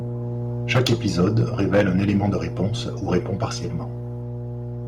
Chaque épisode révèle un élément de réponse ou répond partiellement.